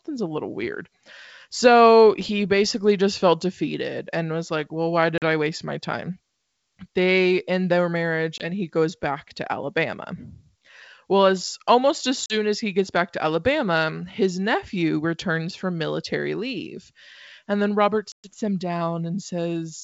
a little weird so he basically just felt defeated and was like well why did i waste my time they end their marriage and he goes back to alabama well as almost as soon as he gets back to alabama his nephew returns from military leave and then robert sits him down and says